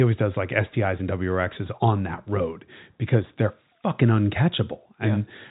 always does like STIs and WRXs on that road because they're fucking uncatchable. And